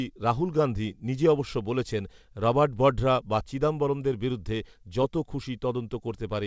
রাহুল গান্ধী নিজে অবশ্য বলেছেন, রবার্ট বঢরা বা চিদম্বরমদের বিরুদ্ধে যত খুশি তদন্ত করতে পারে